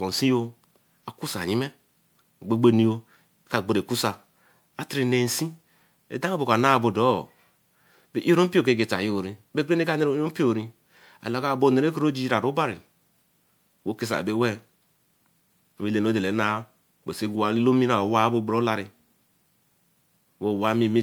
insee yo a kusa yime egbo boniyo bay kusa nee insee are bo ka nah bodoe bay erompio egeta ka neru nyime mpio olaka a neru koju aru oban ekesan boweeh dala enu ra doreh nah lolo mmii bah wah bay gberolare wo wa mmii mmii a